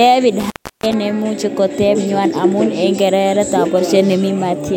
David memuchi kotep ngweny, amu eng nerekek ab barastaindet nemi batet